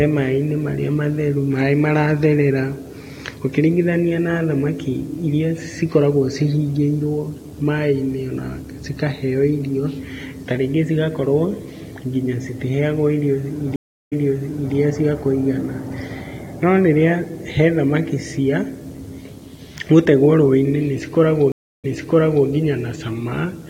maĩ-inĩ marĩa matheru, maĩ maratherera, ũkĩringithania na thamaki iria cikoragwo cihingĩrwo maĩ-inĩ na cikaheo irio, ta rĩngĩ cigakorwo nginya citiheagwo irio ta rĩngĩ cia kũigana no rĩrĩa, hena thamaki cia gũtegwo rũĩ-inĩ nĩ cikoragwo nginya na cama